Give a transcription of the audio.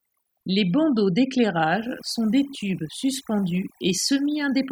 Les bandeaux d'éclairages sont des tubes suspendus et semi-indépendants.